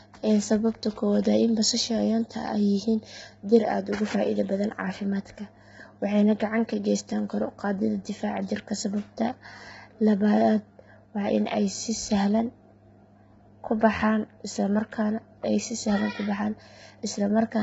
sababta koowaad waa in basasha iyoonta ay yihiin dhir aad ugu faa’iido badan caafimaadka waxayna gacan ka geystaan kor u qaadidda difaaca jirka sababta labaad waa in ay si sahlan ku baxaan islamarkaana